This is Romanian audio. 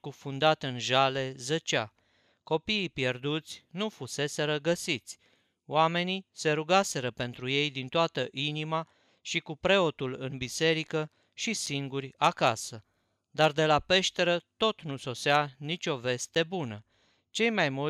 cufundat în jale, zăcea. Copiii pierduți nu fusese răgăsiți. Oamenii se rugaseră pentru ei din toată inima și cu preotul în biserică și singuri acasă – dar de la peșteră tot nu sosea nicio veste bună. Cei mai mulți